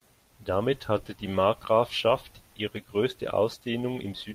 Damit hatte die Markgrafschaft ihre größte Ausdehnung im